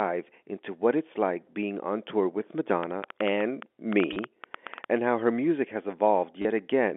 dive into what it's like being on tour with Madonna and me, and how her music has evolved yet again